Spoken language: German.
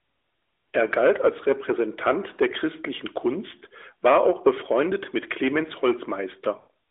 Er galt als Repräsentant der christlichen Kunst, war auch befreundet mit Clemens Holzmeister.